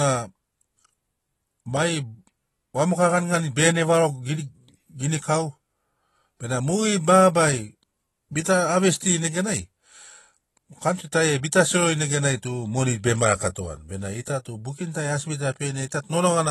bona mai vamoka ganigani begene varo gini ginikau benamo mogeri mabarari bita havestirini neganai kantri tari ai bita serorini neganai tu moni bema rakatogani benamo gita tu bukin tari tu asi bita peini gita tu nonogana